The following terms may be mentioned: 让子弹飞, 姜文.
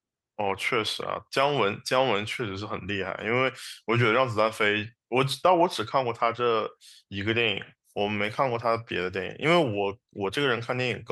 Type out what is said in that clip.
哦，确实啊，姜文姜文确实是很厉害，因为我觉得《让子弹飞》，我只但我只看过他这一个电影，我没看过他别的电影，因为我我这个人看电影